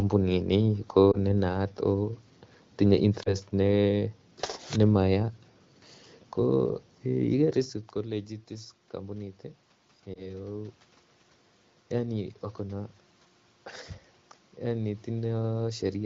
kampunit ni ko ne naat, ako tinye intereset ne-nemaya. Ko ikere ko legit is kampunit. Yaani wako na, yaani tindoi sheria